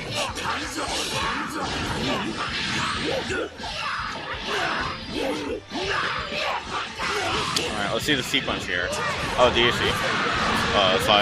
see the sequence here. Oh, do you see? Uh, slide.